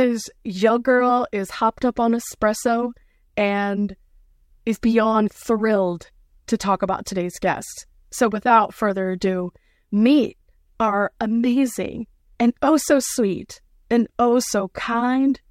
because your girl is hopped up on espresso and is beyond thrilled to talk about today's guest. So without further ado, meet our amazing and oh so sweet and oh so kind